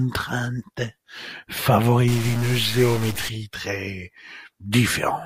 contraintes favorisent une géométrie très différente.